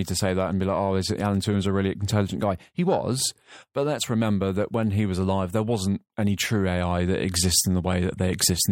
to say that and be like, oh, this, Alan Turing's a really intelligent guy. He was, but let's remember that when he was alive, there wasn't any true AI that exists in the way that they exist